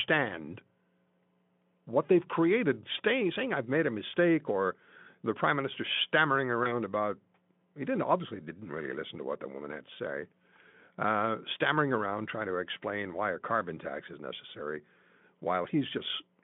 understand what they've created, saying I've made a mistake, or the prime minister stammering around about he didn't obviously didn't really listen to what the woman had to say, uh, stammering around trying to explain why a carbon tax is necessary while he's just